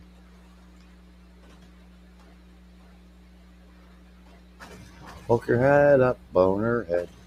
Poke your head up, boner head.